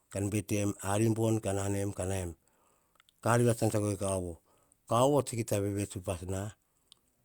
kan betem an ka betem, ka naim ka ar via tsa tsiako ke kaovo?